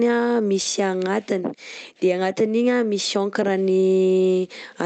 misy agnatiny de agnatiny igny misy encre-any